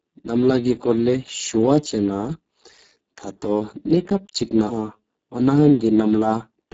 ཡི་རྫས་གསུམ་རྒྱ་རིང་དགའ་ཡིན།